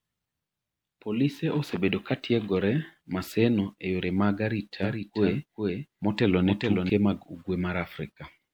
polise osebedo ka tiegore Maseno e yore mag arita kwe motelo ne tuke mag ugwe mar Afrika